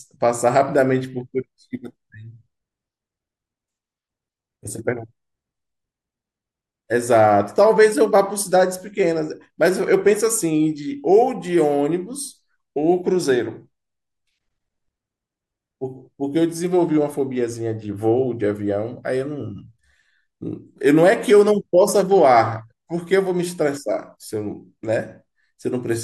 passar rapidamente por Curitiba. Você pergunta. Exato. Talvez eu vá por cidades pequenas, mas eu, eu penso assim, de, ou de ônibus ou cruzeiro. Por- Porque eu desenvolvi uma fobiazinha de voo, de avião, aí eu não. Eu, não é que eu não possa voar, porque eu vou me estressar se eu, né? Se eu não